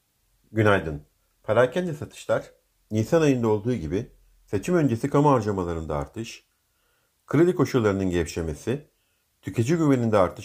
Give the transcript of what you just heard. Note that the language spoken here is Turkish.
Günaydın. Perakende satışlar Nisan ayında olduğu gibi seçim öncesi kamu harcamalarında artış, kredi koşullarının gevşemesi, tüketici güveninde artış